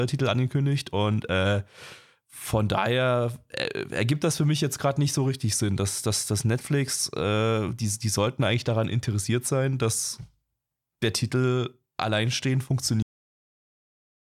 äh, angekündigt und äh, von daher äh, ergibt das für mich jetzt gerade nicht so richtig Sinn, dass, dass, dass Netflix, äh, die, die sollten eigentlich daran interessiert sein, dass der Titel alleinstehend funktioniert